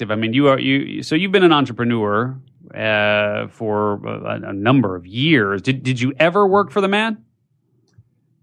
I mean, you are you. So you've been an entrepreneur uh, for a, a number of years. Did did you ever work for the man?